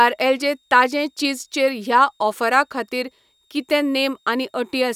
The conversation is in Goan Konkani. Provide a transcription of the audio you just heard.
एआरएलए ताजें चीज चेर ह्या ऑफरा खातीर कितें नेम आनी अटी